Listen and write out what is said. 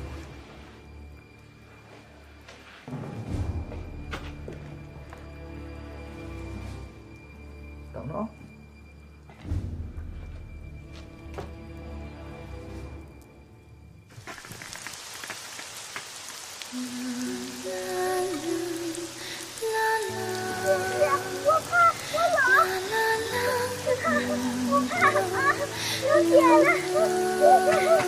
奶奶，我姐，